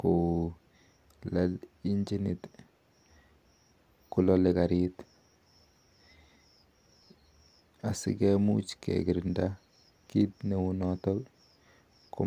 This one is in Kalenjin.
kolal injin ak sikumuch kekirinda